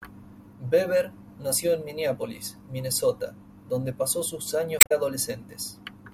Webber nació en Minneapolis, Minnesota, donde pasó sus años preadolescentes.